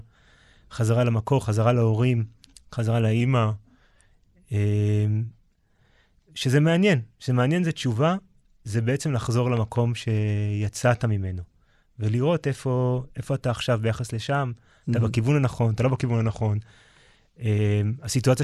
חזרה למקור, חזרה להורים, חזרה לאימא, אה, שזה מעניין. שזה מעניין זה תשובה, זה בעצם לחזור למקום שיצאת ממנו, ולראות איפה, איפה אתה עכשיו ביחס לשם, אתה mm-hmm. בכיוון הנכון, אתה לא בכיוון הנכון. אה, הסיטואציה